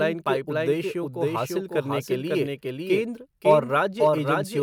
pipeline के उद्देश्यों को हासिल करने के लिए केंद्र और राज्य